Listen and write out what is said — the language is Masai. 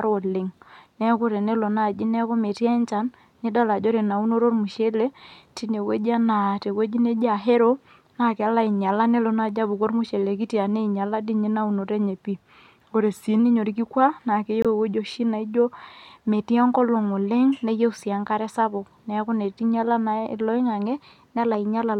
oleng beku tenelo naaji neku metii enchan nidol ajo ore ina unoto ormushele tinewueji enaa tewueji neji ahero naa kelo ainyiala nelo naaji apuku ormushele kiti anaa einyiala dii ninye ina unoto enye pii ore sininye orkikwa naa keyieu ewueji oshi naijio metii enkolong oleg neyieu sii enkare sapuk neku netu inyiala naa ilo oing'ang'e nelo ainyial